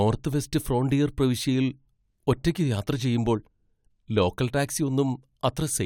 north West Frontier പ്രവിശ്യയിൽ ഒറ്റയ്ക്ക് യാത്ര ചെയ്യുമ്പോൾ ലോക്കൽ ടാക്സി ഒന്നും അത്ര